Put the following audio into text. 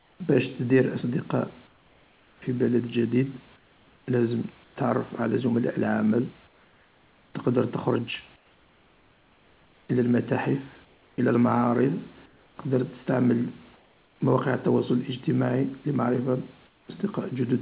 باش تدير أصدقاء في بلد جديد لازم تتعرف على زملاء العمل تقدر تخرج الى المتاحف الى المعارض، تقدر تستعمل مواقع التواصل الاجتماعي لمعرفة أصدقاء جدد